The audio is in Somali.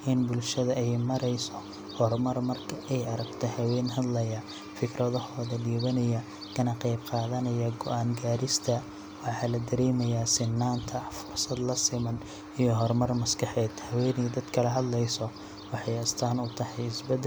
in bulshada ay marayso horumar marka ay aragto haween hadlaya, fikradahooda dhiibanaya, kana qaybqaadanaya go'aan gaarista. Waxaa la dareemayaa sinnaanta, fursad la siman, iyo horumar maskaxeed. Haweeney dadka la hadlaysa waxay astaan u tahay isbeddel,